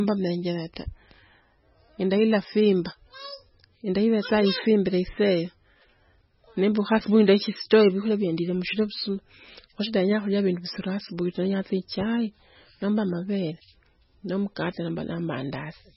kamayenjere taa enda ilafimba, enda ilafimbila vusa iteye, nambukha asubui ndeshistoye vyakhulya ndele mushele msu kwashidanya khulya vindu visiro subui taa naye tsa echai nomba amavere no mkate nomba maandasi.